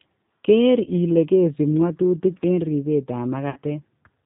Keer ile keisib ng'otutik eng' ribeet ab magatet